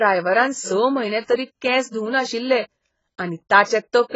ड्रायव्हरान स म्हयने तरी केंस धुंवनाशिल्ले आनी ताचे तकलेर